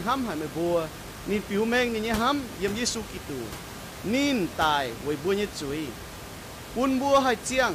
ham hai mai bua nin piu meng ni nye ham yam yesu kitu nin tai wei bùa nye chui pun bùa hai chiang